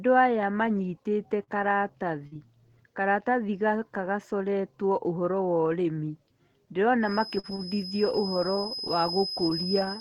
aya manyitĩte karatathi. Karatathi gaka gacoretũo ũhoro wa ũrĩmi. Ndĩrona makĩbundithio ũhoro wa gũkũria